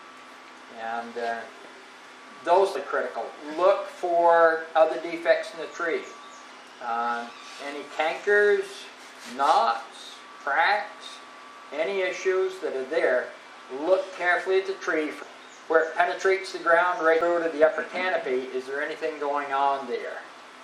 And uh, those critical. Look for other defects in the tree. Uh, any cankers, knots, cracks, any issues that are there, look carefully at the tree from where it penetrates the ground right through to the upper canopy, is there anything going on there?